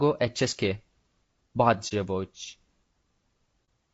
è České Budějovice.